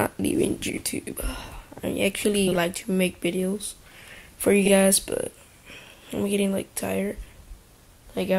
leaving YouTube. I actually like to make videos for you guys, but I'm getting like tired. Like